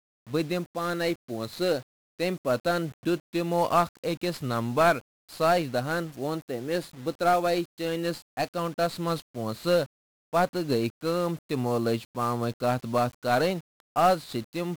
بہٕ کَرٕ اَدا۔ وۄنۍ چھِ تِم اکھ أکِس